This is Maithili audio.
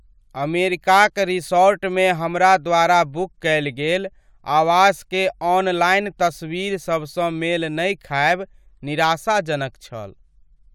अमेरिकाक रिसॉर्टमे हमरा द्वारा बुक कएल गेल आवासकेँ ऑनलाइन तस्वीरसभसँ मेल नहि खाएब निराशाजनक छल।